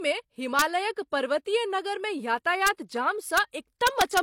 हिमालयक पर्वतीय नगरमे यातायात जामसँ एकदम